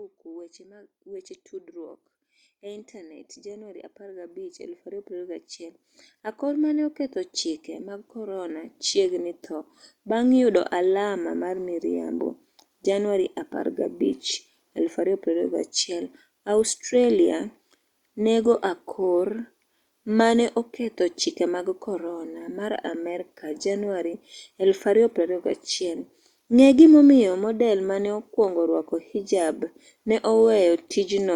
weche tudruok e intanet Jan. 15 2021 Akor 'ma ne oketho chike mag corona' chiegni tho bang' yudo alama mar miriambo Jan. 15 2021 Australia nego akor 'ma ne oketho chike mag corona' mar Amerka January 2021 Ng'e gimomiyo model ma ne okwongo rwako hijab ne 'oweyo